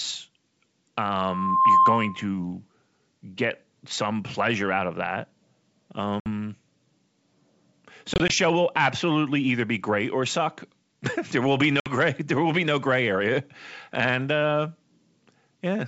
it's um, you're going to get some pleasure out of that. Um, so the show will absolutely either be great or suck. there will be no gray. There will be no gray area, and uh, yeah,